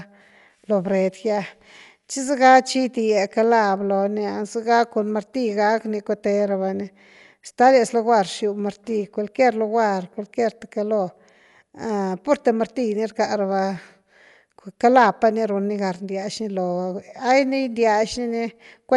lo bred gy ah, tchi zëga chi gidie calav lo ni a, sega cun martill gagi cuate raba ni, stalias lugar rxiu martill cualquier lugar cualquier th caloo ha purte martill ni rcá raba, calav pa ni run ni gan rndiax ni loo ain ni gindiax ni-ni